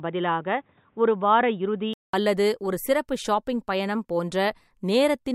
பதிலாக, ஒரு வார இறுதி அல்லது ஒரு சிறப்பு ஷாப்பிங் பயணம் போன்ற நேரத்தின்